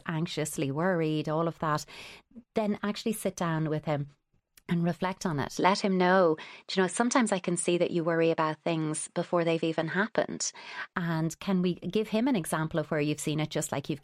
anxiously worried, all of that, then actually sit down with him and reflect on it. Let him know. Do you know, sometimes I can see that you worry about things before they've even happened. And can we give him an example of where you've seen it, just like you've